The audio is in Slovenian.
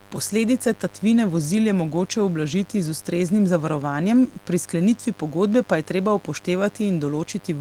Posledice tatvine vozil je mogoče ublažiti z ustreznim zavarovanjem, pri sklenitvi pogodbe pa je treba upoštevati in določiti